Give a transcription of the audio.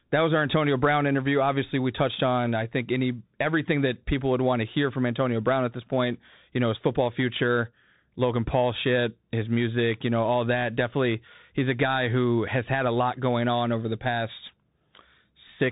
that was our Antonio Brown interview. Obviously, we touched on I think any everything that people would want to hear from Antonio Brown at this point. You know, his football future, Logan Paul shit, his music, you know, all that. Definitely, he's a guy who has had a lot going on over the past six